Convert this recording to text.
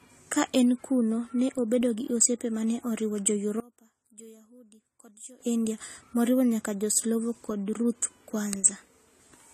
Ka en kuno, ne obedo gi osiepe ma ne oriwo Jo-Yuropa, Jo-Yahudi, koda Jo-India, moriwo nyaka Joe Slovo kod Ruth Kwanza.